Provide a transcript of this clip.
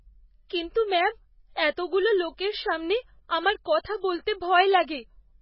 কিন্তু ম্যাম এতগুলো লোকের সামনে আমার কথা বলতে ভয় লাগে।